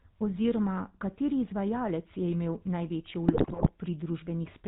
Oziroma, kateri izvajalec je imel največjo vlogo pri družbenih